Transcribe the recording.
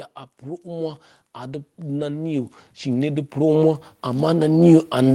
a purə humwa, adu na niyi shiung ne dɨ purə humwa, na sɨ niyə ando